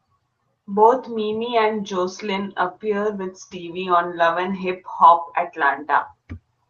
Both Mimi and Joseline appear with Stevie on "Love and Hip Hop: Atlanta".